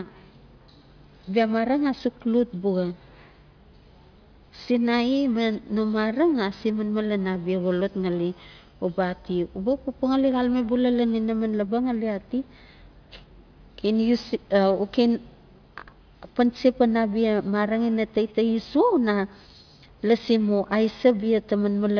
bia mareng a suk lot buxa si naye ma no mareng ase manman lan abia xolot ngali uba ati uba xap pupua ngali xalame lan inaman laba ngali ati u ken panchi pan abia mareng tonton sua una lasi mu aisa bia ta manman